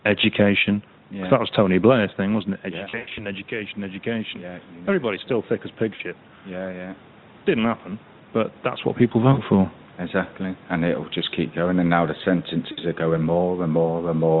education. Because yeah. that was Tony Blair's thing, wasn't it? Education, yeah. education, education. Yeah. University. Everybody's still thick as pig shit. Yeah, yeah. Didn't happen, but that's what people vote for. Exactly. And it'll just keep going. And now the sentences are going more and more and more,